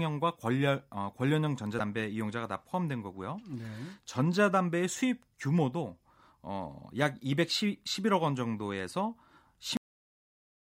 권련, 어, 권련형 전자담배 이용자가 다 포함된 거고요. 네. 전자담배의 수입 규모도 어, 약 211억 원 정도에서 10,